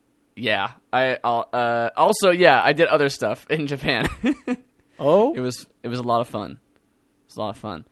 yeah, I uh, also yeah, I did other stuff in Japan. oh, it was it was a lot of fun. It was a lot of fun.